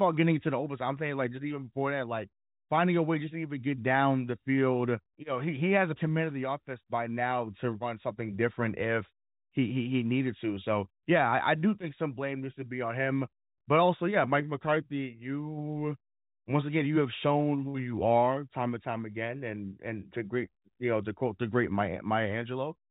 about getting into the overs. I'm saying, like, just even before that, like, finding a way just to even get down the field. You know, he, he has a command of the offense by now to run something different if he he, he needed to. So, yeah, I, I do think some blame needs to be on him. But also, yeah, Mike McCarthy, you once again, you have shown who you are time and time again. And and to great, you know, to quote the great Maya, Maya Angelou,